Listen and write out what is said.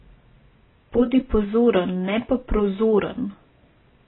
Bodi pozoren ne pa prozoren.